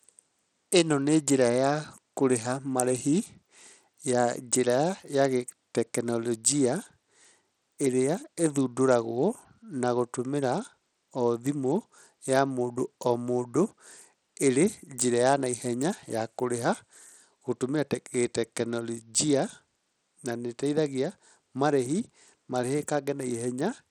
ĩno nĩ njĩra ya kũrĩha marĩhi ya njĩra ya gĩ- tekinorojia, ĩrĩa ĩthundũragwo na gũrũmĩra o thimũ ya mũndũ o mũndũ ĩrĩ njĩra ya naihenya ya kũrĩha gũtũmĩra tekinorojia na nĩĩteithagia marĩhi marĩhĩkange na ihenya,